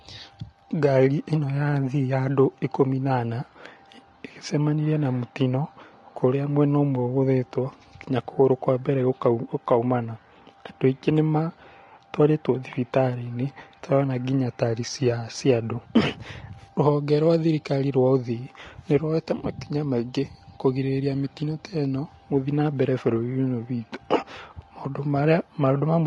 Ngari ĩno ya athii ya andũ ikũmi na ana, ĩcemanirie na mũtino kũrĩa mwena ũmwe ũgũthĩtwo nginya kũgũre kwa mbere gũkaimana. Andũ aingĩ nĩ matwarĩtwo thibitarĩ-inĩ, tũrona nginya tari cia andũ. Rũhonge rwa thirikari rwa athii nĩ ruoete makinya maingĩ kũgirĩrĩria mĩtino ta ĩno gũthiĩ na mbere bũrũri-inĩ ũyũ witũ. Maũndũ mamwe